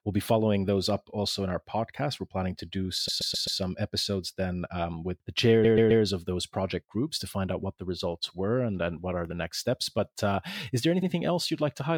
we'll be following those up also in our podcast. We're planning to do some episodes then um, with the chairs of those project groups to find out what the results were and then what are the next steps. But uh, is there anything else you'd like to